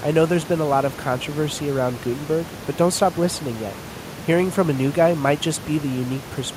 I know there's been a lot of controversy around Gutenberg, but don't stop listening yet. Hearing from a new guy might just be the unique